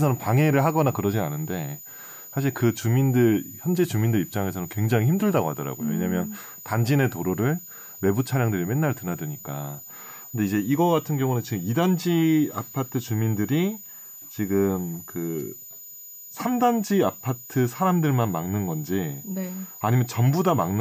방해를 하거나 그러지 않은데 사실 그 주민들 현재 주민들 입장에서는 굉장히 힘들다고 하더라고요. 왜냐하면 음. 단지 내 도로를 외부 차량들이 맨날 드나드니까 근데 이제 이거 같은 경우는 지금 2단지 아파트 주민들이 지금 그 3단지 아파트 사람들만 막는 건지 네. 아니면 전부 다 막는